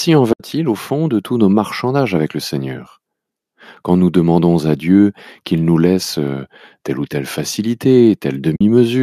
en va-t-il au fond de tous nos marchandages avec le Seigneur. Quand nous demandons à Dieu qu'il nous laisse euh, telle ou telle facilité, telle demi-mesure,